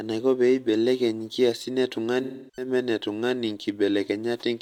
Enaiko pee eibelekeny nkiasin e tungani oneme netungani nkibelekenyat